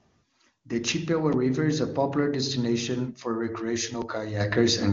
The Chippewa River is a popular destination for recreational kayakers and